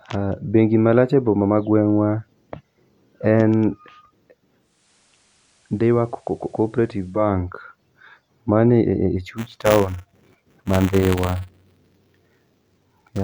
Bengi malach e boma ma gweng'wa en Ndhiwa Cooperative bank, mane e chuny taon ma ndiwa.